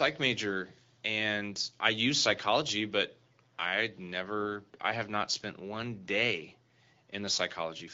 psych major and I use psychology, but I never, I have not spent one day in the psychology